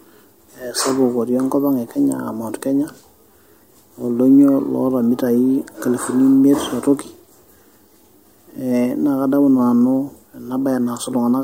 sapuk otii enkop ang e kenya aa mount kenya oldonyio loota imitai inkalifuni imiet o toki ee naa kadamu nanu ena baye naas iltung'anak